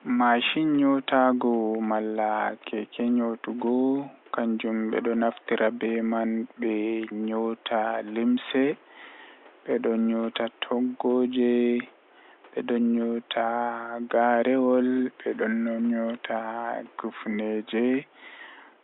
Máyusinii sewii o waɗa laawol jaɓɓude waɗtoore maɓɓe hoore.